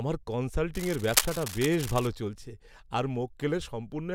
আমার কনসাল্টিংয়ের ব্যবসাটা বেশ ভালো চলছে, আর মক্কেলের সম্পূর্ণ